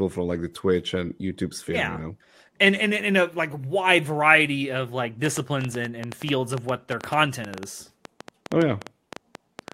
from like the Twitch and YouTube sphere, yeah. you know. And and in a like wide variety of like disciplines and, and fields of what their content is. Oh yeah.